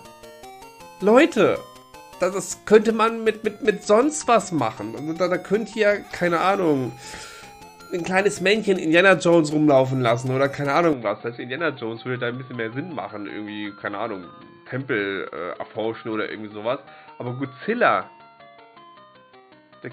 Leute, das, das könnte man mit, mit, mit sonst was machen. Da, da könnt ihr, keine Ahnung, ein kleines Männchen Indiana Jones rumlaufen lassen oder keine Ahnung was. Selbst Indiana Jones würde da ein bisschen mehr Sinn machen, irgendwie, keine Ahnung, Tempel äh, erforschen oder irgendwie sowas. Aber Godzilla, der